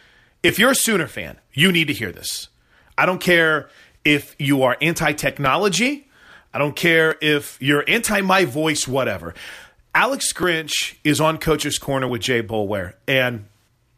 If you're a Sooner fan, you need to hear this. I don't care if you are anti-technology. I don't care if you're anti-my voice, whatever. Alex Grinch is on Coach's Corner with Jay Bulware, and –